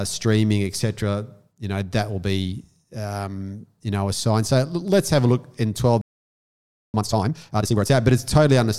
streaming, etc., you know, that will be um, you know, a sign. So let's have a look in 12 months' time uh, to see where it's at. But it's totally